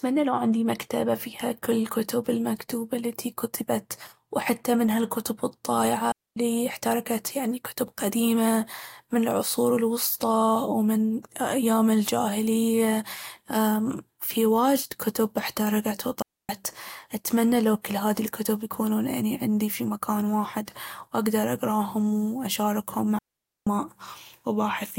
أتمنى لو عندي مكتبة فيها كل الكتب المكتوبة التي كتبت، وحتى من هالكتب الضايعة الي احرتقت، يعني كتب قديمة من العصور الوسطى ومن أيام الجاهلية. أمم في واجد كتب احترقت وضاعت، أتمنى لو كل هاذي الكتب يكونون أني عندي في مكان واحد، أقدر أقراهم وأشاركهم مع علماء وباحثين.